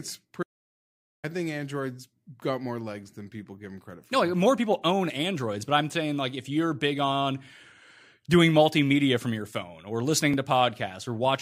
it's pretty I think Android's got more legs than people give them credit for. No, like, more people own Androids, but I'm saying like if you're big on doing multimedia from your phone or listening to podcasts or watching